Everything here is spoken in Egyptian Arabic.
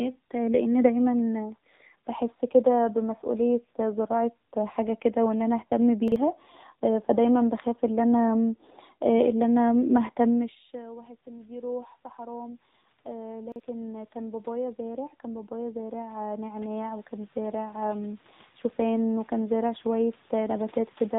لاني دايما بحس بمسؤولية زراعة حاجه كدا وانا بهتم بيها ف دايما بخاف ان انا الي انا مهتمش واحس أن دي روح ف حرام لاكن كان بابايا زارع كان بابايا زارع نعناع وكان زارع شوفان وكان زارع شويه نباتات كدا